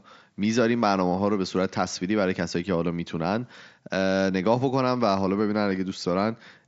میذاریم برنامه ها رو به صورت تصویری برای کسایی که حالا میتونن نگاه بکنن و حالا ببینن اگه دوست دارن